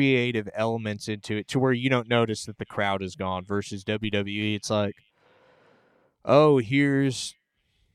creative elements into it to where you don't notice that the crowd is gone versus WWE it's like oh here's